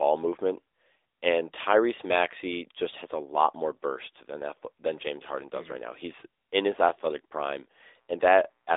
ball movement, and Tyrese Maxey just has a lot more burst than than James Harden does mm-hmm. right now. He's in his athletic prime, and that